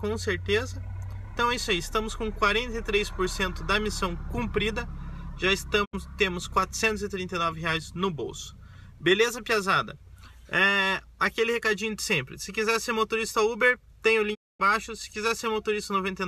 com certeza. Então é isso aí, estamos com 43% da missão cumprida. Já estamos, temos 439 reais no bolso. Beleza, piazada? É, aquele recadinho de sempre. Se quiser ser motorista Uber, tem o link embaixo. Se quiser ser motorista 99